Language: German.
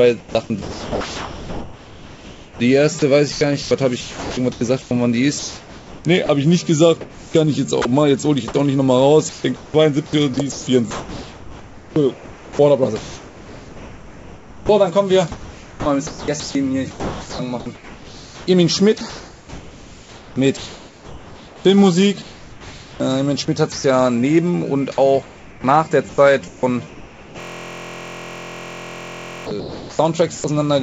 Sachen, die sie rausgebracht haben. Die erste weiß ich gar nicht, was habe ich, habe ich irgendwas gesagt, von wann die ist? Nee, habe ich nicht gesagt, kann ich jetzt auch mal, jetzt hole ich jetzt auch nicht nochmal raus. Ich denke 72 oder die ist 74. Entschuldigung, auf Warner Brothers. So, dann kommen wir, machen wir ein bisschen Gas geben hier, ich wollte nicht so lang machen. Emin Schmidt mit Filmmusik. Äh, Emin Schmidt hat sich ja neben und auch nach der Zeit von äh, Soundtracks